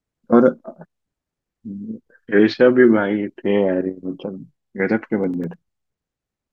और ऋषभ भी भाई थे यार ये मतलब गजब के बंदे थे